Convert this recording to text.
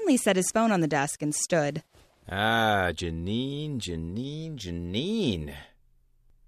set his phone on the desk and stood. Ah, Janine, Janine, Janine.